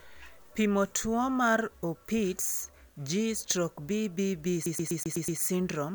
Pimo tuwo mar Opitz G/BBB syndrome